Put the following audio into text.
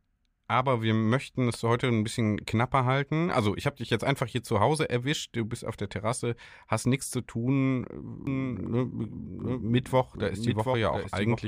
aber wir möchten es heute ein bisschen knapper halten. Also ich habe dich jetzt einfach hier zu Hause erwischt, du bist auf der Terrasse, hast nichts zu tun. Äh, ne, Mittwoch, da ist die Woche ja auch eigentlich